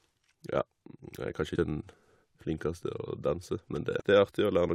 Ja, jeg er kanskje ikke den flinkeste å danse, men det det er artig å lære